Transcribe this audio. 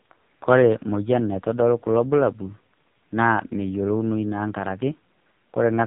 Koree emueyian naitodolu kuulo bulabul naa meyiolounoi nkaraki koree ing'as